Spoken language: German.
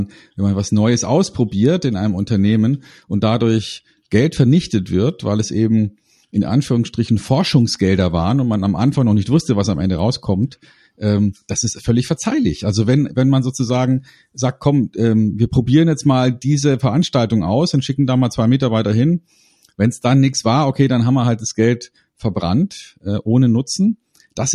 wenn man was Neues ausprobiert in einem Unternehmen und dadurch Geld vernichtet wird, weil es eben in Anführungsstrichen Forschungsgelder waren und man am Anfang noch nicht wusste, was am Ende rauskommt, ähm, das ist völlig verzeihlich. Also wenn, wenn man sozusagen sagt, komm, ähm, wir probieren jetzt mal diese Veranstaltung aus und schicken da mal zwei Mitarbeiter hin. Wenn es dann nichts war, okay, dann haben wir halt das Geld verbrannt, äh, ohne Nutzen. Das